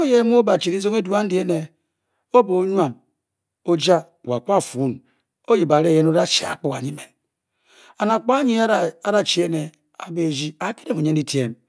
o-ba chi kisen ed andyi énè o-ba o nyuam wo a-kwu a-fuun, onyih-bareh-o-ba-chi akpuga ne-mane. n-akpuga anyi a-be e-rdi a-kwi ne-kinyin detriiem,